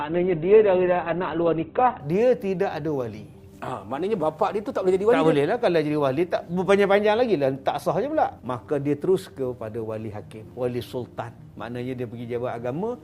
maknanya dia dari anak luar nikah dia tidak ada wali ha, maknanya bapak dia tu tak boleh jadi wali. Tak boleh lah kalau jadi wali tak berpanjang-panjang lagi lah tak sah je pula. Maka dia terus kepada wali hakim, wali sultan. Maknanya dia pergi jabat agama,